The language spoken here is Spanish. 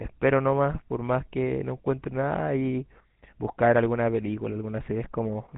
espero nomás, por más que no encuentre nada y buscar alguna película, alguna serie es como